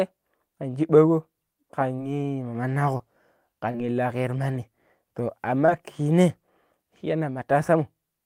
kan shibbako kan, i manaako kan illa kero madi to aman ki ne shine matasanmu